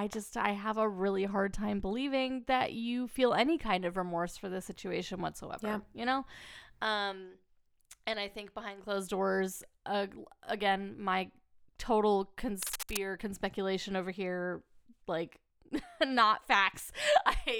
just, I have a really hard time believing that you feel any kind of remorse for the situation whatsoever, yeah. you know? Um, and I think behind closed doors, uh, again, my total conspire, conspeculation over here, like, not facts. I